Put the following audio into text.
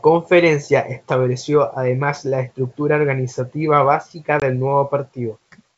conferencia estableció además la estructura organizativa básica del nuevo partido.